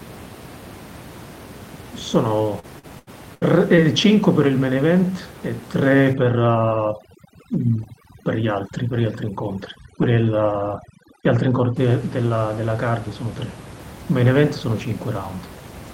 Sono 5 per il main event e 3 per, uh, mm, per gli altri, per gli altri incontri. Pure il, uh, gli altri incontri della, della card sono 3. Main event sono 5 round.